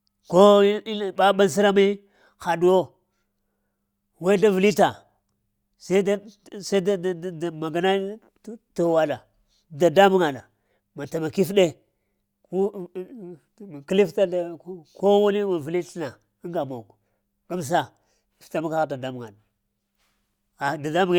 ko ɓaɓe aŋ səra mii haɗuwa way da vita sai dai sai dai towaɗa, dadambuwaɗa, ma tamakifɗe kəlifta daŋ ko wo vili sləna anga mogo gamsa iftamaka dadabuŋwaɗ, ha-dadambuŋwe